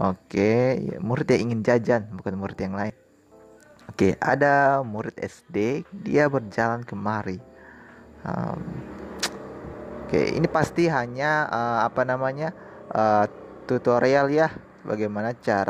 Oke, ya, murid yang ingin jajan, bukan murid yang lain. Oke, ada murid SD, dia berjalan kemari. Um, Oke, ini pasti hanya uh, apa namanya uh, tutorial ya, bagaimana cara